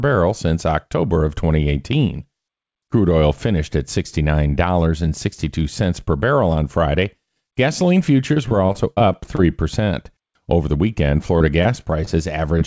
barrel since October of 2018. Crude oil finished at $69.62 per barrel on Friday. Gasoline futures were also up 3%. Over the weekend, Florida gas prices averaged